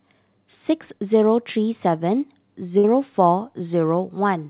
six zero three seven zero four zero one